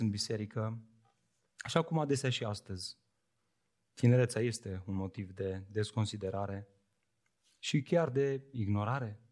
în biserică, așa cum adesea și astăzi. Tinerețea este un motiv de desconsiderare și chiar de ignorare.